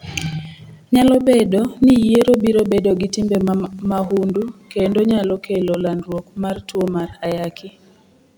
Nyalo bedo ni yiero biro bedo gi timbe mahundu kendo nyalo kelo landruok mar tuo mar Ayaki.